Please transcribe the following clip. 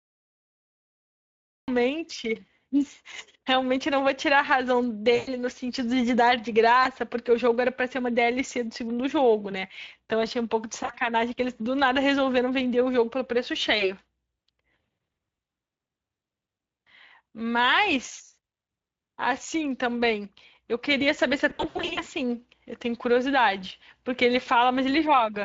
realmente. Realmente não vou tirar a razão dele no sentido de dar de graça, porque o jogo era pra ser uma DLC do segundo jogo, né? Então achei um pouco de sacanagem que eles do nada resolveram vender o jogo pelo preço cheio. Mas, assim também, eu queria saber se é tão ruim assim. Eu tenho curiosidade. Porque ele fala, mas ele joga.